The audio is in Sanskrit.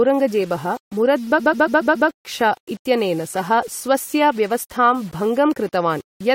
औरङ्गजेबः मुरद्बक्श इत्यनेन सह स्वस्य व्यवस्थां भङ्गं कृतवान्,